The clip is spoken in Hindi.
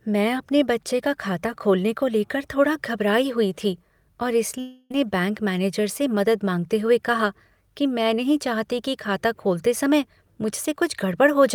मैं अपने बच्चे का खाता खोलने को लेकर थोड़ा घबराई हुई थी और इसलिए मैंने बैंक मैनेजर से मदद माँगते हुए कहा कि मैं नहीं चाहती कि खाता खोलते समय मुझसे कुछ गड़बड़ हो